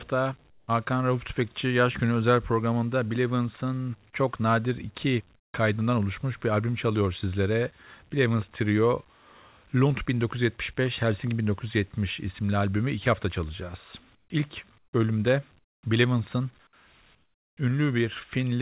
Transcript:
hafta Hakan Rauf Tüfekçi Yaş Günü özel programında Bill Evans'ın çok nadir iki kaydından oluşmuş bir albüm çalıyor sizlere. Bill Evans Trio Lund 1975, Helsinki 1970 isimli albümü iki hafta çalacağız. İlk bölümde Bill Evans'ın ünlü bir Finli